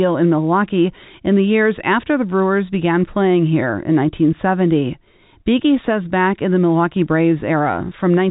deal in Milwaukee in the years after the Brewers began playing here in 1970. Buege says back in the Milwaukee Braves era, from